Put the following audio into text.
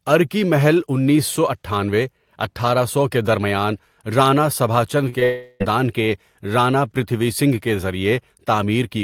ارکی محل انیس سو اٹھانوے اٹھارہ سو کے درمیان رانا سبھا چند کے خاندان کے رانا پرتھوی سنگھ کے ذریعے تعمیر کی